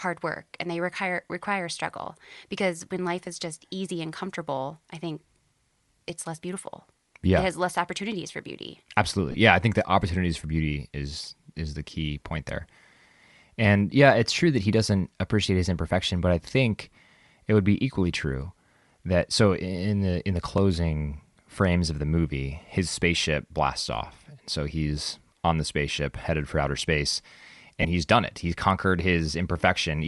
hard work and they require require struggle because when life is just easy and comfortable, I think it's less beautiful. Yeah. It has less opportunities for beauty. Absolutely. Yeah, I think the opportunities for beauty is is the key point there. And yeah, it's true that he doesn't appreciate his imperfection, but I think it would be equally true that so in the in the closing frames of the movie, his spaceship blasts off. And so he's on the spaceship headed for outer space and he's done it. He's conquered his imperfection,